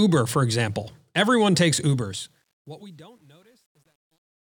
Uber, for example, everyone takes Ubers. What we don't notice is that Uber